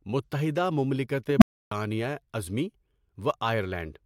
متحده مملکت برطانیۂ عظمی و آئرلینڈ